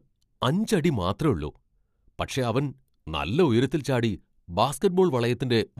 അഞ്ച് അടി മാത്രേള്ളൂ. പക്ഷേ അവൻ നല്ല ഉയരത്തിൽ ചാടി ബാസ്കറ്റ്ബോൾ വളയത്തിന്റെ